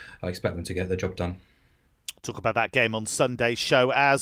I expect them to get the job done. Talk about that game on Sunday's show as